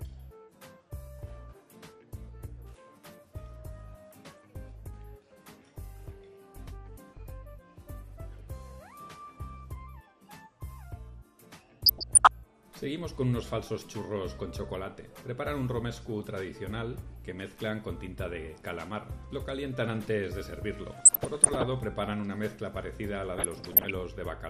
Seguimos con unos falsos churros con chocolate. Preparan un romescu tradicional que mezclan con tinta de calamar. Lo calientan antes de servirlo. Por otro lado, preparan una mezcla parecida a la de los buñuelos de bacalao.